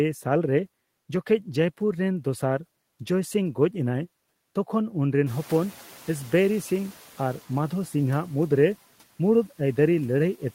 ᱯᱮ ᱥᱟᱞᱨᱮ ᱡᱚᱠᱷᱮᱡ ᱡᱚᱭᱯᱩᱨ ᱨᱮᱱ ᱫᱚᱥᱟᱨ ᱡᱚᱭ ᱥᱤᱝ ᱜᱚᱡᱽ ᱮᱱᱟᱭ, ᱛᱚᱠᱷᱚᱱ ᱩᱱᱤᱨᱮᱱ ᱦᱚᱯᱚᱱ ᱤᱥᱵᱚᱨᱤ ᱥᱤᱝ ᱟᱨ ᱢᱟᱫᱷᱳ ᱥᱤᱝ ᱼᱟᱜ ᱢᱩᱫᱨᱮ ᱢᱩᱲᱩᱛ ᱟᱹᱭᱫᱟᱨᱤ ᱞᱟᱹᱲᱦᱟᱹᱭ